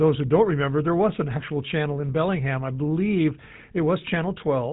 those who don't remember, there was an actual channel in Bellingham. I believe it was Channel 12,